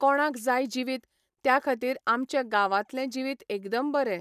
कोणाक जाय जिवीत त्या खातीर आमचे गांवांतलें जिवीत एकदम बरें.